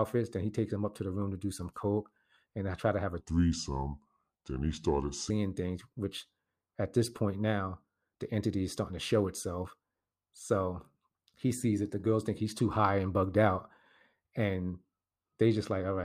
outfits. Then he takes them up to the room to do some coke, and I try to have a threesome. Then he started seeing things, which at this point now, the entity is starting to show itself. So he sees it. The girls think he's too high and bugged out. And they just like, all right,